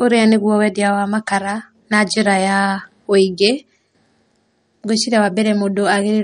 ũrĩa nĩgũo wendĩa wa makara na njĩra ya ũĩngĩ ngwĩciria wa mbere, mũndũ agĩrĩrĩe